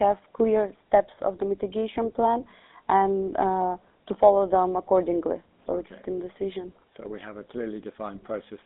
have clear steps of the mitigation plan and to follow them accordingly for okay. a victim decision. So we have a clearly defined process